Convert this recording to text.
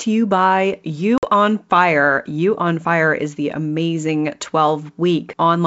to you by You on Fire. You on Fire is the amazing 12 week online